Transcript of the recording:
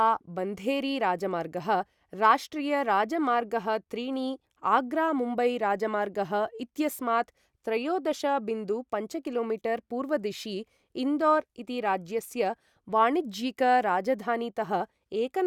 बन्धेरी राजमार्गः, राष्ट्रियराजमार्गःत्रीणि आग्रा मुम्बै राजमार्गः इत्यस्मात् त्रयोदश बिन्दु पञ्च कि.मी. पूर्वदिशि, इन्दोर् इति राज्यस्य वाणिज्यिक राजधानीतः